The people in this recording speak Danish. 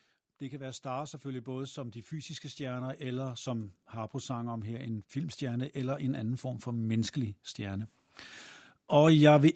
Det kan være star selvfølgelig både som de fysiske stjerner, eller som Harpo sang om her, en filmstjerne eller en anden form for menneskelig stjerne. Og jeg vil